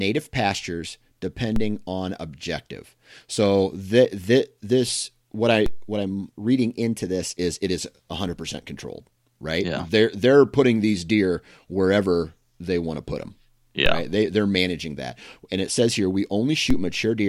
native pastures depending on objective. So that this what I what I'm reading into this is it is 100% controlled right? Yeah. They're they're putting these deer wherever they want to put them. Yeah. Right? They they're managing that. And it says here we only shoot mature deer